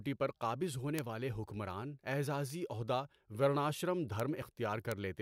پر قابض ہونے والے حکمران اعزازی عہدہ ورناشرم دھرم اختیار کر لیتے